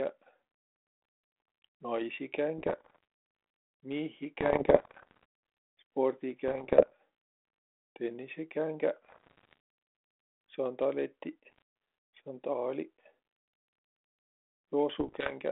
naisikängäq, miihikängäq, tennisekängäq, sandaletiq, sandaaliq, joosukängäq.